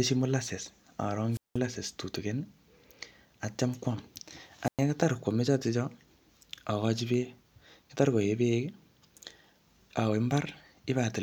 mollasses, arongchi mollasses tutukin, atyam kwam. yekatar koame chotocho, akochi beek. Yetar koee beek, awe mbar, ipatil